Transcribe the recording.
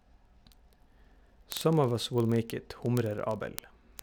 - «Some of us will make it», humrer Abel.